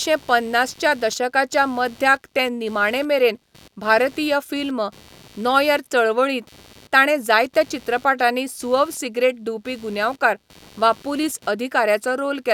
पन्नासच्या दशकाच्या मध्याक ते निमाणेमेरेन, भारतीय फिल्म, नॉयर चळवळींत, ताणें जायत्या चित्रपटांनी सुअव सिगरेट धुंवपी गुन्यांवकार वा पुलीस अधिकाऱ्याचो रोल केलो.